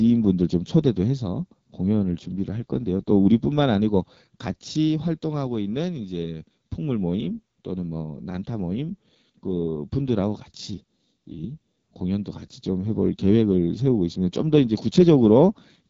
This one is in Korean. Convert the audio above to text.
지인분들 좀 초대도 해서 공연을 준비를 할 건데요. 또 우리뿐만 아니고 같이 활동하고 있는 이제 풍물 모임 또는 뭐 난타 모임 그 분들하고 같이 이 공연도 같이 좀 해볼 계획을 세우고 있습니다. 좀 더 이제 구체적으로